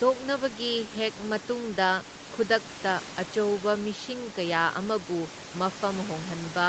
ꯈꯥꯏꯗꯣꯛꯅꯕꯒꯤ ꯍꯦꯛ ꯃꯇꯨꯡꯗ ꯈꯨꯗꯛꯇ ꯑꯆꯧꯕ ꯃꯤꯁꯤꯡ ꯀꯌꯥ ꯑꯃꯕꯨ ꯃꯐꯝ ꯍꯣꯡꯍꯟꯕ